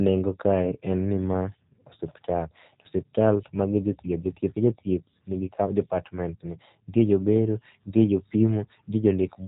neng'o kae en ni ma osiptal, osiptal jathieth ka jathieth ni gi department ne nitie jobero ,jopimo, jondik